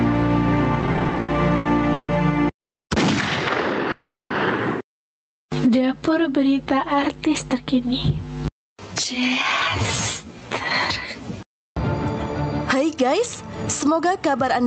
Dapur Berita Artis Terkini. Jester. Hai guys, semoga kabar